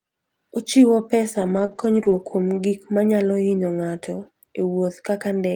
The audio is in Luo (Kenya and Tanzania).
Ochiwo pesa mag konyruok kuom gik manyalo hinyo ng'ato e wuoth kaka ndege